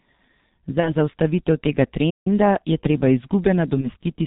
Za zaustavitev tega trenda je treba izgube nadomestiti